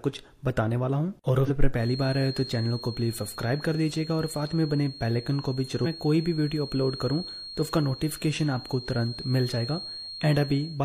कुछ बताने वाला हूँ और पर पहली बार आए तो चैनल को प्लीज़ सब्सक्राइब कर दीजिएगा और साथ में बने बेलकन को भी जरूर मैं कोई भी वीडियो अपलोड करूँ तो उसका नोटिफिकेशन आपको तुरंत मिल जाएगा एंड अभी